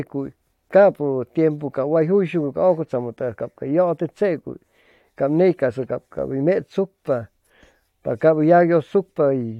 capu tiempu way juyshucu ca ucutsamu tugay para uy llute tsecuy cab ney casa uy metsucpa a cab uy yaguiusucpa